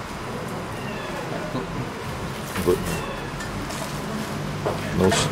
Mm. Good.